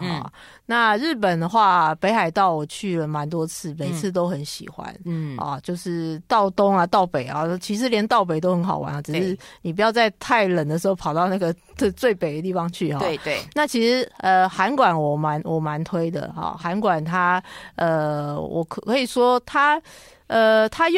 哈。那日本的话，北海道我去了蛮多次，每次都很喜欢。嗯啊，就是到东啊，到北啊，其实连到北都很好玩啊，只是你不要在太冷的时候跑到那个最最北的地方去哈。对对。那其实呃，韩馆我蛮我蛮推的哈，韩馆它呃，我可可以说它呃，它